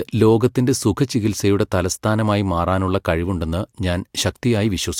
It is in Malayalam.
ലോകത്തിന്റെ സുഖചികിത്സയുടെ തലസ്ഥാനമായി മാറാനുള്ള കഴിവുണ്ടെന്ന് ഞാൻ ശക്തിയായി വിശ്വസിക്കുന്നു.